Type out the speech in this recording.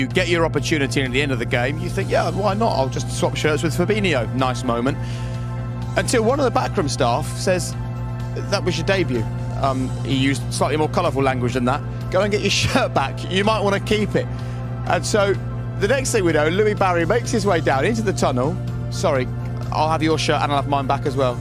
get your opportunity and at the end of the game, you think, yeah, why not? I'll just swap shirts with Fabinho. Nice moment. Until one of the backroom staff says, that was your debut. Um, he used slightly more colourful language than that. Go and get your shirt back. You might want to keep it. And so the next thing we know, Louie Barry makes his way down into the tunnel. Sorry, I'll have your shirt and I'll have mine back as well.